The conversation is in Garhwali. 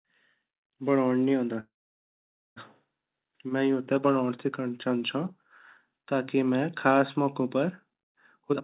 बड़ोंड नी औंदा मै युते बडोड़ सीखंड चांदू छों ताकि मैं ख़ास मोकु पर खुद